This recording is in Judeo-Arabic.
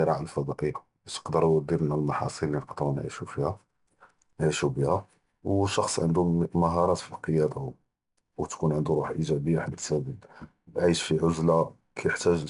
אלפדאאיה באש יידרלנא אלמחאצ’ל לי נבקא ונעישו פיהא, נעישו ביהא, ו איש ענדו מהאראת פאלקיאדה, ו תיכון ענדו רוח إيجابية חית עאיש פיעזלה כיתח’תאג’ לשי